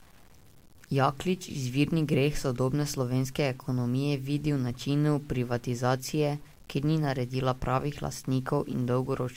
Jaklič izvirni greh sodobne slovenske ekonomije vidi v načinu privatizacije, ki ni naredila pravih lastnikov in dolgoročnih